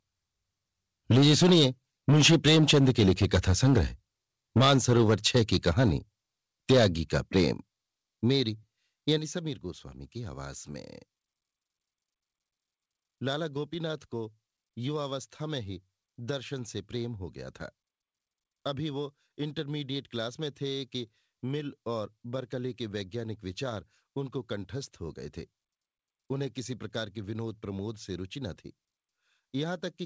लीजिए सुनिए मुंशी प्रेमचंद के लिखे कथा संग्रह मानसरोवर छह की कहानी त्यागी का प्रेम मेरी यानी समीर गोस्वामी की आवाज में लाला गोपीनाथ को युवावस्था में ही दर्शन से प्रेम हो गया था अभी वो इंटरमीडिएट क्लास में थे कि मिल और बरकले के वैज्ञानिक विचार उनको कंठस्थ हो गए थे उन्हें किसी प्रकार के विनोद प्रमोद से रुचि न थी यहां तक कि